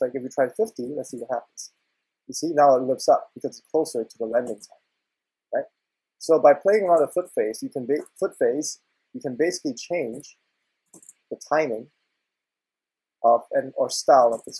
Like if we try 15, let's see what happens. You see, now it lifts up because it's closer to the landing time, right? So by playing around the foot phase, you can foot phase, you can basically change the timing of and or style of this